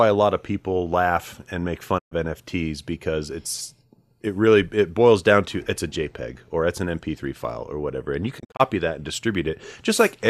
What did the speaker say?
a lot of people laugh and make fun NFTs because it's it really it boils down to it's a JPEG or it's an MP3 file or whatever, and you can copy that and distribute it just like